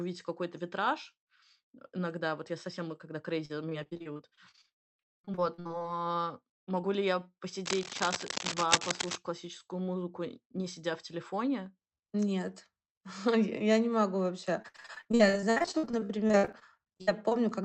увидеть какой-то витраж. Иногда, вот я совсем, когда крейзи у меня период. Вот, но могу ли я посидеть час-два, послушать классическую музыку, не сидя в телефоне? Нет. Я не могу вообще. Нет, знаешь, вот, например, я помню, когда